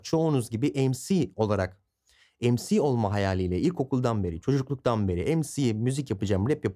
çoğunuz gibi MC olarak MC olma hayaliyle ilkokuldan beri, çocukluktan beri MC, müzik yapacağım, rap